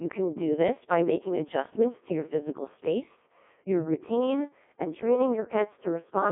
you can do this by making adjustments to your physical space, your routine, and training your pets to respond